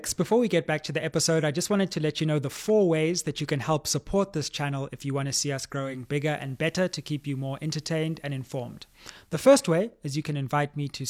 Before we get back to the episode, I just wanted to let you know the four ways that you can help support this channel if you want to see us growing bigger and better to keep you more entertained and informed. The first way is you can invite me to